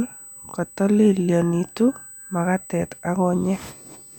kotolelionitu makatet ak konyek.